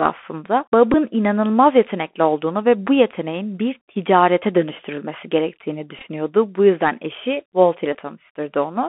aslında. Bab'ın inanılmaz yetenekli olduğunu ve bu yeteneğin bir ticarete dönüştürülmesi gerektiğini düşünüyordu. Bu yüzden eşi Walt ile tanıştırdı onu.